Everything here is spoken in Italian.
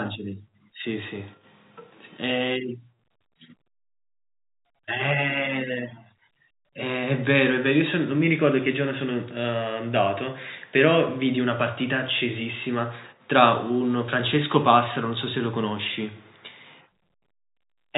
Petrangeli. Sì, sì. sì. Eh, Eh, eh, è vero, è vero. Io son- non mi ricordo che giorno sono eh, andato, però vidi una partita accesissima tra un Francesco Passaro, non so se lo conosci,